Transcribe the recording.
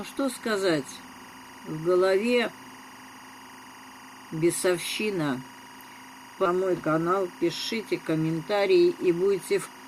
что сказать, в голове бесовщина – мой канал, пишите комментарии и будете в